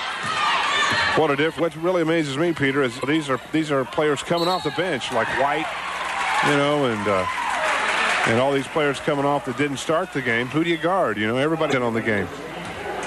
what a difference. what really amazes me, Peter, is these are these are players coming off the bench like White, you know, and. Uh, and all these players coming off that didn't start the game, who do you guard? You know, everybody's in on the game.